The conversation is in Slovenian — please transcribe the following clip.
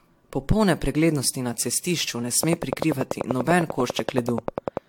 Popolne preglednosti na cestišču ne sme prikrivati noben košček ledu.